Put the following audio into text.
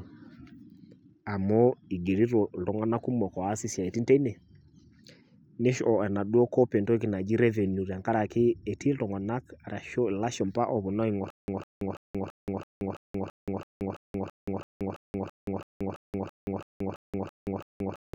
amuu eigerito iltung'ana kumok oas isiaitin teine neisho enaduo kop entoki naji  revenue tengarakii etii iltung'ana ashu ilashumba opuonu aing'orr